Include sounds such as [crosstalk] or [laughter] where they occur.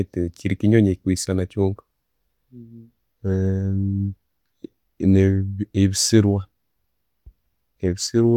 tekili kinyonji ekisana kyonka, [hesitation] ne'bisirwa, ne'bisirwa,